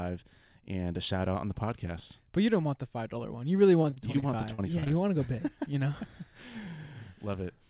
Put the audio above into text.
five and a shout out on the podcast. But you don't want the five dollar one. You really want the 25. you want the twenty five. Yeah, you want to go big. you know, love it.